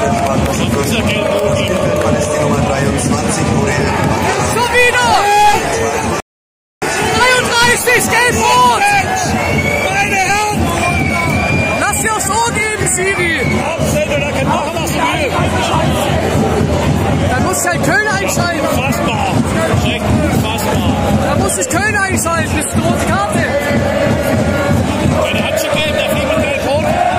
größten Mann ist die Nummer 23, Muriel. Schon wieder! 33, gelb-rot! Meine Herren! Lass sie aufs Ohr geben, Sidi! Absende, da kann machen, was du willst! Dann musst du halt Köln einschalten! Unfassbar!